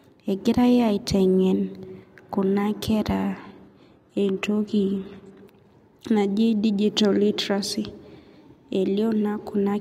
egirai aitengen kuna kera entoki naji digital literacy elio na kuna